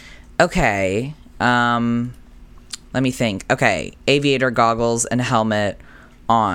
Okay. Um, let me think. Okay, aviator goggles and helmet